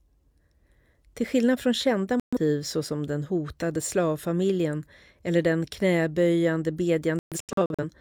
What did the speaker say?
Till skillnad från kända motiv såsom den hotade slavfamiljen eller den knäböjande, bedjande slaven